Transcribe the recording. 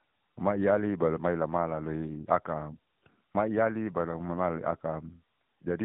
maiiyali baru mailaloiakan mai iyali baru mai oliakam. Jadi